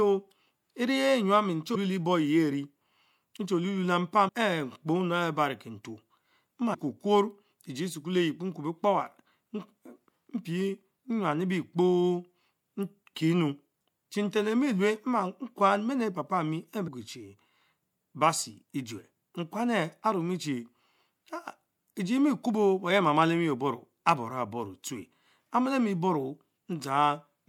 on erichch enyam mie olie tue lerbork bor anyie yeh eries eche lue me lepam ehh mkpo ouch barie Kenfour mmachie Kukurr ech ejice esikuel ayiekpo nkurr bekpamwarr nwan ebikponkiemu, chie nten amielue, mma kwan mene papa ami ehh kuki chie bassie ejue, nkwanne aruemi che anh giemi Kubo but eldr amalmal emmie boro, a ab bora boro Asue., Amilemi boro naza